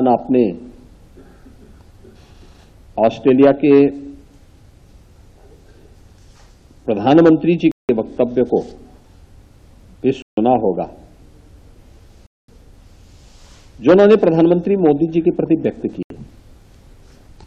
आपने ऑस्ट्रेलिया के प्रधानमंत्री जी के वक्तव्य को भी सुना होगा जो उन्होंने प्रधानमंत्री मोदी जी के प्रति व्यक्त किए